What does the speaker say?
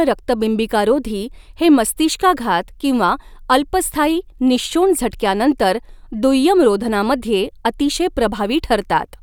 रक्तबिंबिकारोधी हे मस्तिष्काघात किंवा अल्पस्थायी निःशोण झटक्यानंतर दुय्यम रोधनामध्ये अतिशय प्रभावी ठरतात.